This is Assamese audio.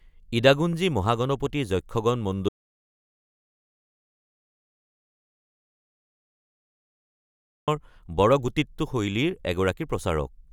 ইদাগুঞ্জি মহাগণপতি যক্ষগন মণ্ডলীৰ বড়গুটিট্টু শৈলীৰ এগৰাকী প্ৰচাৰক।